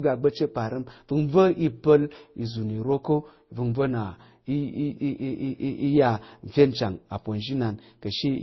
ga gbapchi aparəm vəngva̱ i pal izun iro ka̱ va̱ngnva na ya ucha na uponzhinan ka̱ she